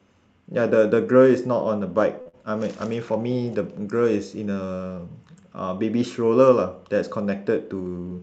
ya the the girl is not on the bike I me~ I mean for me the girl is in a uh baby stroller lah that's connected to